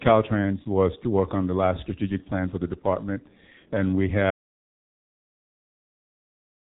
Caltrans was to work on the last strategic plan for the department, and we had